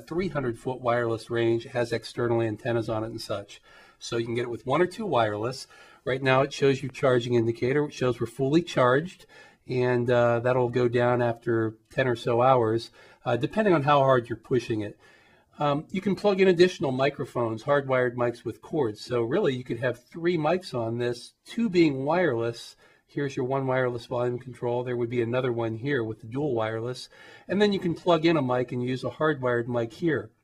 300 foot wireless range. It has external antennas on it and such. So you can get it with one or two wireless. Right now it shows you charging indicator, which shows we're fully charged and uh, that'll go down after 10 or so hours, uh, depending on how hard you're pushing it. Um, you can plug in additional microphones, hardwired mics with cords. So really, you could have three mics on this, two being wireless. Here's your one wireless volume control. There would be another one here with the dual wireless. And then you can plug in a mic and use a hardwired mic here.